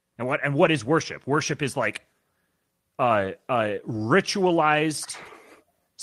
And what and what is worship? Worship is like uh, uh, ritualized